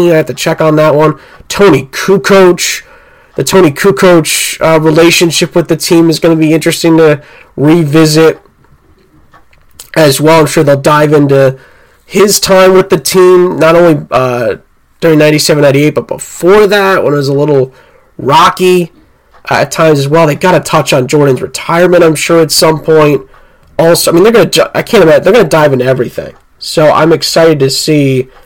I have to check on that one. Toni Kukoc, the Toni Kukoc uh, relationship with the team is going to be interesting to revisit as well. I'm sure they'll dive into his time with the team, not only uh, during 97 98, but before that when it was a little rocky uh, at times as well. They got to touch on Jordan's retirement, I'm sure, at some point. Also, I mean, they're going to, I can't imagine, they're going to dive into everything. So I'm excited to see